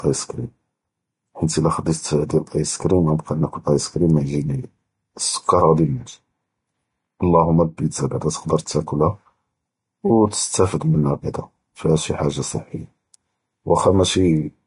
אלאיס كريم, חית נטִי לא ח’דית דיאל אלאיס كريم ע’אנבקא נאכל אאיס كريم ע’י ג’יני אלסכר ראדי נמوت, אללהומא אלביטזא בעדא תקדר תאכלהא ו תסתאפד מנהא בעדא פיהא שי חאגאת צחיין, ואכ’א מאשי